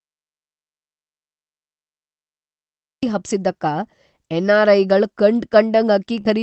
ಹಬ್ಸಿದ್ದಕ್ಕ ಎನ್.‌ಆರ್.ಐ.ಗಳ್‌ ಕಂಡ್‌ಕಂಡಂಗ್ ಅಕ್ಕಿ ಖರೀದಿ